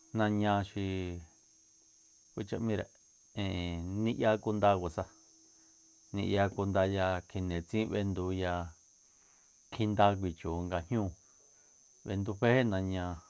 naña xi kucha m'íre ni'ya kundakuasa ni'ya kundaya kjindetsín b'enduya kjinda kui chu nga jñúu b'enduféjí naña